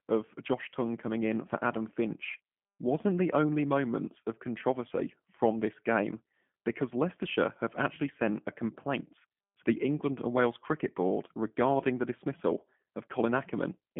of Josh Tongue coming in for Adam Finch wasn't the only moments of controversy from this game because Leicestershire have actually sent a complaint to the England and Wales Cricket Board regarding the dismissal of Colin Ackermann in